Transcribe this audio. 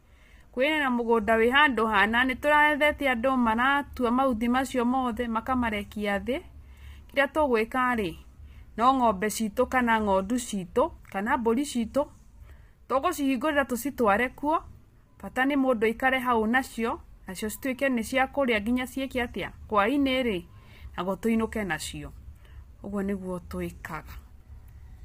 kwĩna mũgũnda wĩ handũ hana nĩtũrethete andũ maratua mahuti macio mothe makamarekia thĩ, kĩrĩa tũgũĩka-rĩ, no ng'ombe ciitũ kana ng'ondu ciitũ kana mbũri ciitũ tũgũcihingũrĩra tũcitware kuo, bata nĩ mũndũ aikare hau nacio, nacio cituĩke nĩciakũria nginya ciĩke atĩa, hwainĩ-rĩ, nagwo tũinũke nacio. Ũgwo nĩguo twĩkaga.